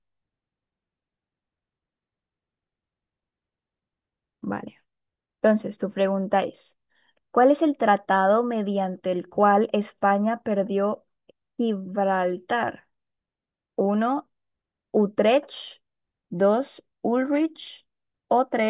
Vale. Entonces, tu pregunta es, ¿cuál es el tratado mediante el cual España perdió Gibraltar? Uno. Utrecht, 2 Ulrich o